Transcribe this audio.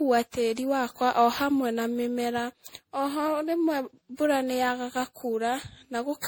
tĩri wakwa o hamwe na mĩmera, oho rĩmwe mbura nĩyagaga kura na